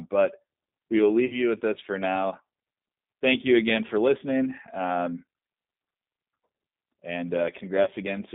but we will leave you with this for now. Thank you again for listening. Um, and uh, congrats again